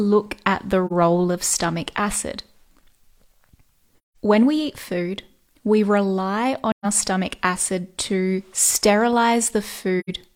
look at the role of stomach acid. When we eat food, we rely on our stomach acid to sterilize the food